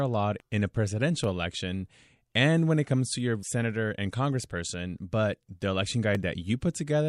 a lot in a presidential election and when it comes to your senator and congressperson, but the election guide that you put together